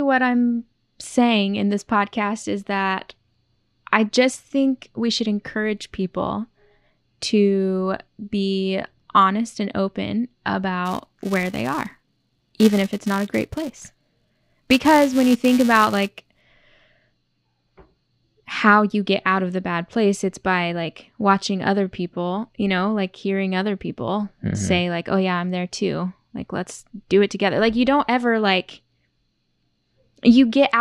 what I'm saying in this podcast is that I just think we should encourage people to be honest and open about where they are, even if it's not a great place. Because when you think about like how you get out of the bad place, it's by like watching other people, you know, like hearing other people mm-hmm. say, like, oh yeah, I'm there too. Like, let's do it together. Like, you don't ever like, you get